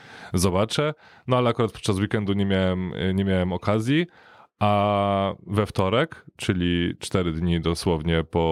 zobaczę. No ale akurat podczas weekendu nie miałem, e, nie miałem okazji. A we wtorek, czyli cztery dni dosłownie po